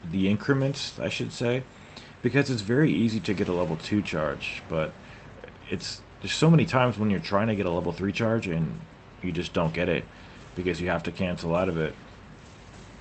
the increments, I should say because it's very easy to get a level 2 charge, but it's there's so many times when you're trying to get a level 3 charge and you just don't get it because you have to cancel out of it.